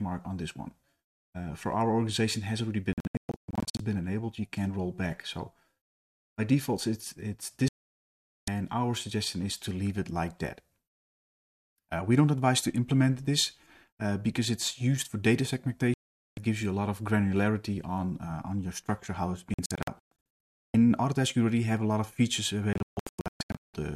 mark on this one. Uh, for our organization has already been enabled, and once it's been enabled, you can roll back. So by default, it's, it's disabled, and our suggestion is to leave it like that. Uh, we don't advise to implement this uh, because it's used for data segmentation it gives you a lot of granularity on, uh, on your structure, how it's been set up. In Autotask, you already have a lot of features available for, like example, the,